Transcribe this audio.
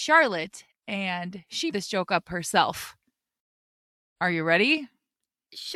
Charlotte, and she this joke up herself. Are you ready?